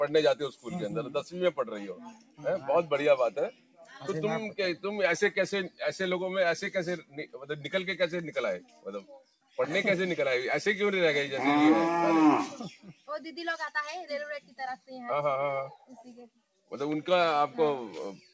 पढ़ने जाते हो स्कूल के अंदर दसवीं में पढ़ रही हो है? बहुत बढ़िया बात है तो तुम के, तुम ऐसे कैसे ऐसे लोगों में ऐसे कैसे मतलब निकल के कैसे निकल आए मतलब पढ़ने कैसे निकल आए ऐसे क्यों नहीं रह गई जैसे दीदी लोग आता है रेलवे की तरफ से हाँ, हाँ, हाँ, मतलब उनका आपको